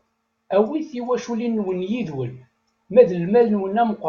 Awit tiwaculin-nwen yid-wen, ma d lmal-nwen ameqran